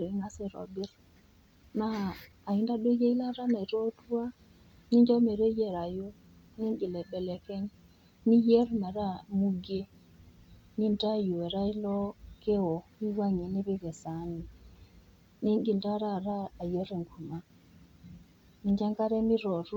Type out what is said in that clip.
ing'as aitobir, naa aintadoiki eilata naitoitua nincho meteyiarayu, ningil aibelekeny, niyer metaa mugie nintai etaa ilo keo, niwang'ie nipik esaani. Ningil taa taata ayier enkurma nincho enkare meitoutu,